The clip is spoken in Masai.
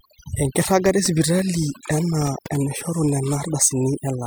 enkiragata esipitali enaa enaishoru nena ardasini elaare